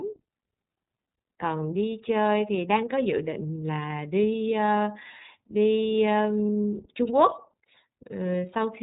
còn đi chơi thì đang có dự định là đi ờ, đi ờ, Trung Quốc Ờ, sau